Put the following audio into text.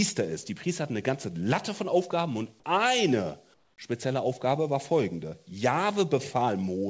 ist. Die Priester hatten eine ganze Latte von Aufgaben und eine spezielle Aufgabe war folgende. Jahwe befahl